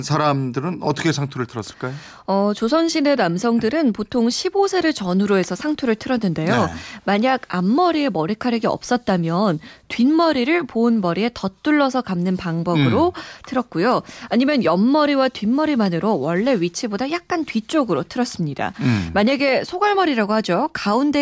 사람들은 어떻게 상투를 틀었을까요? 어, 조선시대 남성들은 보통 15세를 전후로 해서 상투를 틀었는데요. 네. 만약 앞머리에 머리카락이 없었다면 뒷머리를 보온 머리에 덧둘러서 감는 방법으로 음. 틀었고요. 아니면 옆머리와 뒷머리만으로 원래 위치보다 약간 뒤쪽으로 틀었습니다. 음. 만약에 소갈머리 빗머리라고 하죠. 가운데